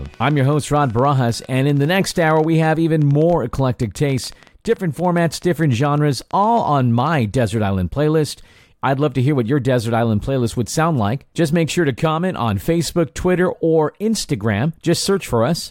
I'm your host, Rod Barajas, and in the next hour, we have even more eclectic tastes, different formats, different genres, all on my Desert Island playlist. I'd love to hear what your Desert Island playlist would sound like. Just make sure to comment on Facebook, Twitter, or Instagram. Just search for us,